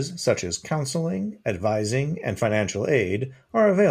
such as counseling, advising and financial aid are